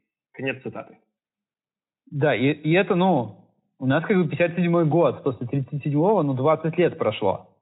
Конец цитаты. Да, и, и это, ну, у нас как бы 57-й год, после 37-го, ну, 20 лет прошло.